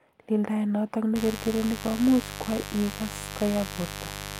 Lildaet notok negergereni komuch kwai igas �koyaa borto